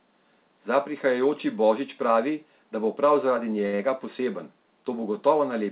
Za prihajajoči božič pravi, da bo prav zaradi njega poseben: ''To bo gotovo